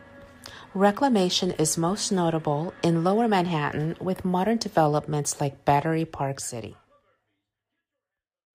Reclamation is most notable in Lower Manhattan with modern developments like Battery Park City.